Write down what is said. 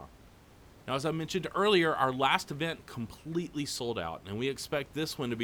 Now, as I mentioned earlier, our last event completely sold out, and we expect this one to be